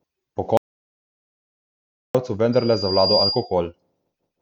Po barovcev vendarle zavladal alkohol.